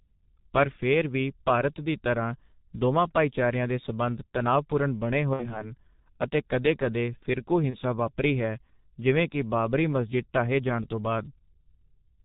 ਪਰ ਫਿਰ ਵੀ, ਭਾਰਤ ਦੀ ਤਰ੍ਹਾਂ, ਦੋਵਾਂ ਭਾਈਚਾਰਿਆਂ ਦੇ ਸਬੰਧ ਤਣਾਅਪੂਰਨ ਬਣੇ ਹੋਏ ਅਤੇ ਕਦੇ ਕਦੇ ਫਿਰਕੂ ਹਿੰਸਾ ਵਾਪਰੀ ਹੈ, ਜਿਵੇਂ ਕਿ ਬਾਬਰੀ ਮਸਜਿਦ ਢਾਹੇ ਜਾਣ ਤੋਂ ਬਾਅਦ।